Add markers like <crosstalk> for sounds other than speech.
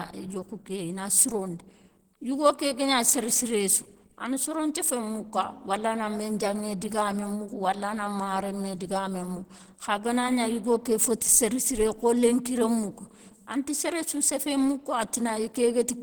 <hesitation> yékhou ké i na sironde. Yigo ké gue nia sére siré sou, a ne soron thiéfé mouka, wala na ménjanŋé digamé mougue, wale a na marémé digamé mougue. Kha ga na nia yougo ké féte sére siré kho lénki rémou kou, a nte séré sou séfé mouke, a tina i guéte